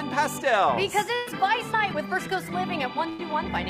and pastels. Because it's Vice Night with First Coast Living at 121